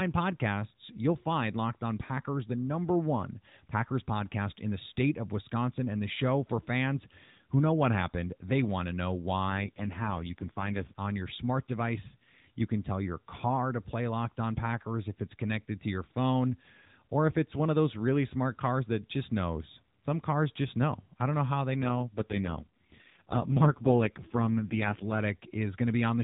podcasts. You'll find Locked On Packers, the number one Packers podcast in the state of Wisconsin, and the show for fans who know what happened. They want to know why and how. You can find us on your smart device. You can tell your car to play Locked On Packers if it's connected to your phone, or if it's one of those really smart cars that just knows. Some cars just know. I don't know how they know, but they know. Uh, Mark Bullock from The Athletic is going to be on the